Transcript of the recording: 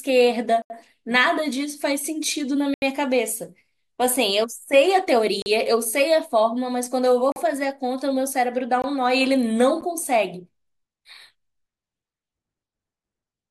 esquerda, nada disso faz sentido na minha cabeça. Assim, eu sei a teoria, eu sei a fórmula, mas quando eu vou fazer a conta, o meu cérebro dá um nó e ele não consegue